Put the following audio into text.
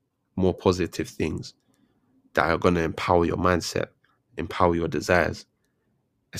more positive things that are going to empower your mindset, empower your desires.